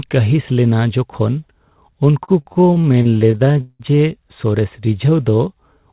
ᱠᱟᱺᱦᱤᱥ ᱞᱮᱱᱟ ᱡᱚᱠᱷᱚᱱ ᱩᱱᱠᱩ ᱠᱚ ᱢᱮᱱ ᱞᱮᱫᱟ ᱡᱮ ᱥᱚᱨᱮᱥ ᱨᱤᱡᱷᱟᱹᱣ ᱫᱚ